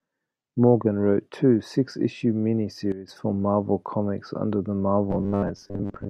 Morgan wrote two six issue miniseries for Marvel Comics under the Marvel Knights imprint.